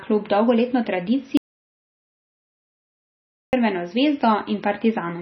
klub dolgoletno tradicijo, Crveno zvezdo in Partizanom.